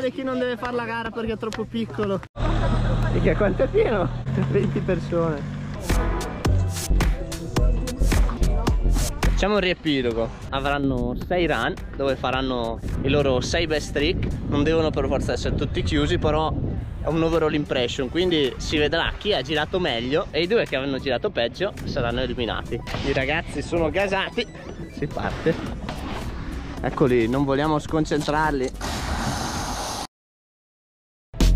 di chi non deve fare la gara perché è troppo piccolo. E che quanto è pieno? 20 persone. Facciamo un riepilogo. Avranno 6 run dove faranno i loro 6 best trick. Non devono per forza essere tutti chiusi, però è un overall impression quindi si vedrà chi ha girato meglio e i due che avevano girato peggio saranno eliminati i ragazzi sono gasati si parte eccoli non vogliamo sconcentrarli